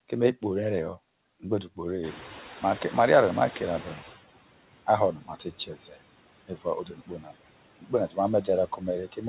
keme mere kpoho yairehome gbedu kpoho ore mate kieze evaoode no ukpona ade no ukpo na ojo omamo ede roke ome re keme